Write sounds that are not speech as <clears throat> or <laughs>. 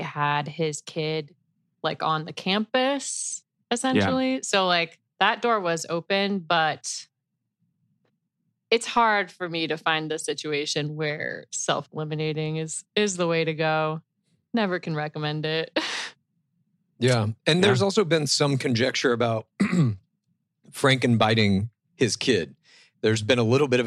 had his kid like on the campus essentially. Yeah. So like that door was open, but it's hard for me to find the situation where self-eliminating is is the way to go. Never can recommend it. <laughs> yeah. And yeah. there's also been some conjecture about <clears throat> Franken biting his kid there's been a little bit of